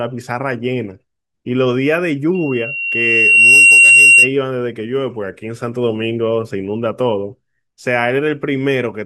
la pizarra llena. Y los días de lluvia, que muy poca gente iba desde que llueve, porque aquí en Santo Domingo se inunda todo. O sea, él era el primero que